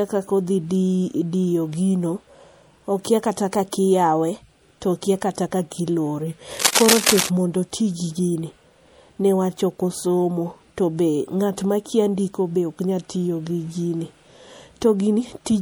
kaka odhi diyo gino, okia kata kaka iyawe to okia kata kaka ilore. Koro tek mondo iti gi gini ne wach ok osomo to be ng'at ma kia ndiko be ok nya tiyo gi gini. To gini tije